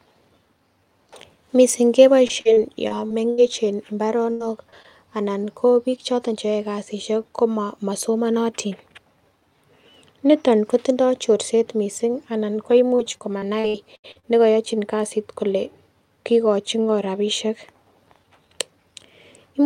Mising'keboisien yon mengechen mbaronok anan kobiik choton cheyoe kasisiek komo komosomonotin. Niton kotindo chorset missing' anan koimuch komanai nekoyochin kasit kole kikochin ng'o rabisiek.